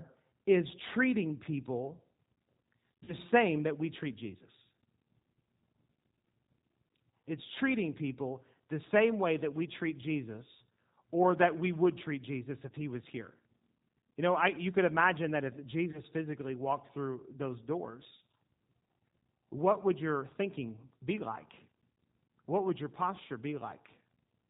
is treating people the same that we treat Jesus. It's treating people the same way that we treat Jesus or that we would treat Jesus if he was here. You know, I, you could imagine that if Jesus physically walked through those doors, what would your thinking be like? What would your posture be like?